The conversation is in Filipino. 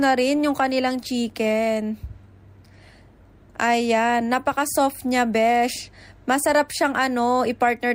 na rin yung kanilang chicken. Ayan, napaka-soft niya, besh. Masarap siyang ano, i-partner